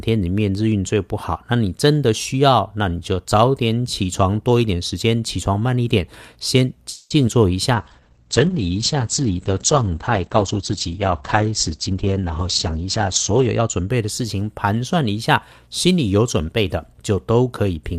天里面日运最不好。那你真的需要，那你就早点起床，多一点时间起床，慢一点，先静坐一下。整理一下自己的状态，告诉自己要开始今天，然后想一下所有要准备的事情，盘算一下，心里有准备的就都可以平